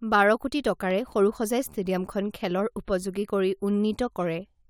বাৰ কোটি টকাৰে সৰুসজাই ষ্টেডিয়ামখন খেলৰ উপযোগী কৰি উন্নীত কৰে